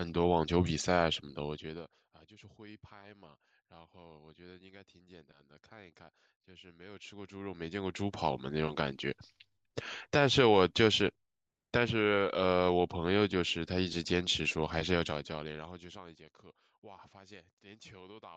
很多网球比赛啊什么的，我觉得啊，就是挥拍嘛，然后我觉得应该挺简单的，看一看，就是没有吃过猪肉，没见过猪跑嘛那种感觉。但是我就是，但是呃，我朋友就是他一直坚持说还是要找教练，然后去上一节课，哇，发现连球都打